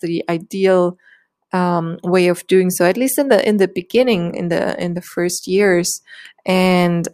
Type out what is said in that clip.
the ideal um, way of doing so. At least in the in the beginning, in the in the first years, and